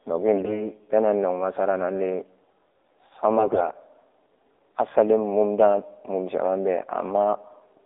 noginde penannogmasara nanni samaga asalin mumdan mum sheman ben amma